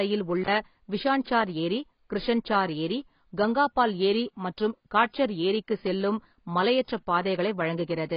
உள்ள விஷான்சார் ஏரி, கிருஷன்சார் ஏரி, கங்காபால் ஏரி மற்றும் காட்சர் ஏரிக்கு செல்லும் மலையேற்ற பாதைகளை வழங்குகிறது,